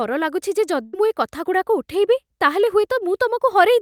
ଡର ଲାଗୁଛି ଯେ ଯଦି ମୁଁ ଏ କଥାଗୁଡ଼ାକ ଉଠେଇବି, ତା'ହେଲେ ହୁଏତ ମୁଁ ତମକୁ ହରେଇଦେବି